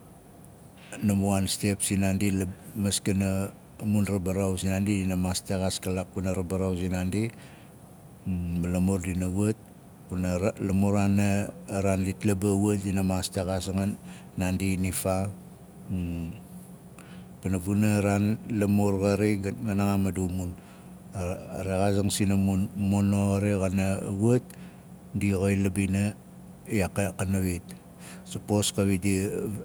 naamba waan step sinaandi la maskana a mun rabaraau zinaandi dina maas texaas kalaak pana rabaraau zinaandi ma lamur dina wat. Ma la muraana a raan dit laba wat dina maas texaazin naandi inifaa pana vuna a raan lamur xari ga naxaam a mun a rexaazing sina mun mono xana wat ndia xa ila bina iyaak ka- kana wit sapos kawit di a